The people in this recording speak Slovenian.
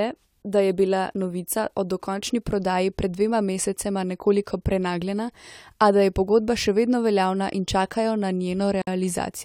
da je bila novica o dokončni prodaji pred dvema mesecema nekoliko prenagljena, a da je pogodba še vedno veljavna in čakajo na njeno realizacijo.